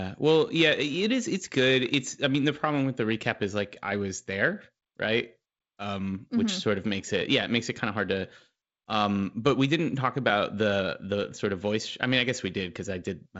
well yeah it is it's good it's i mean the problem with the recap is like i was there right um which mm-hmm. sort of makes it yeah it makes it kind of hard to um but we didn't talk about the the sort of voice i mean i guess we did because i did my